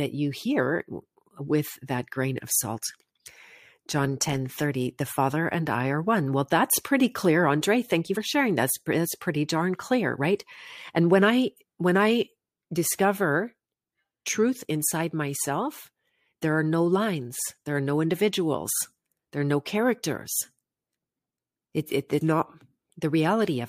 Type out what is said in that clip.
that you hear with that grain of salt. John 10 30, the Father and I are one. Well, that's pretty clear, Andre. Thank you for sharing. That's that's pretty darn clear, right? And when I when I discover truth inside myself, there are no lines, there are no individuals, there are no characters. It, it, it's not the reality of